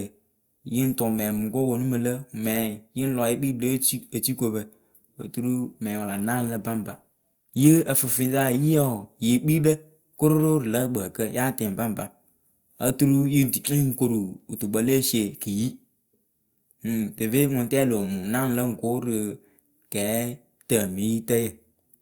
Yɨ ŋ tʊʊ mɛŋwʊ mɨŋ kǝ́ wɨ ponu mɨ lǝ, mɛŋ yɨ ŋ lɔ ye kpii rɨ lě eti etikopǝ oturu mɛŋwɔ wɨ la naanɨ lǝ baŋpa ŋyɨ ǝfɨfɨŋyɨsa yiyǝ wɔɔ, ŋyɨ yɨ kpii lǝ kororo rɨ lǝ̌ Ǝkpǝǝkǝ yáa tɛŋ baŋpa oturu yɨ ŋ pik yɨ ŋ koru wɨtukpǝ le esie kɨyi. Ŋ ŋ veve ŋʊŋtɛɛ loo mumu ŋ naanɨ lǝ ŋ ko rɨ kɛɛtǝmɨyitǝyǝ ŋ